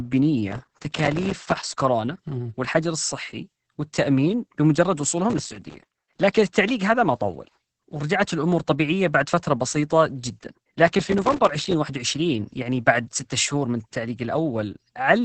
الفلبينية تكاليف فحص كورونا والحجر الصحي والتأمين بمجرد وصولهم للسعودية لكن التعليق هذا ما طول ورجعت الأمور طبيعية بعد فترة بسيطة جدا لكن في نوفمبر 2021 يعني بعد ستة شهور من التعليق الأول